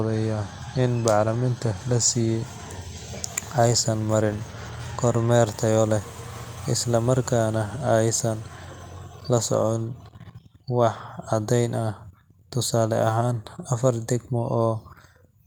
doodaya in bacriminta la siiyay aysan soo marin kormeer tayo leh, islamarkaana aysan la socon wax caddeyn ah. Tusaale ahaan, afar degmo oo ku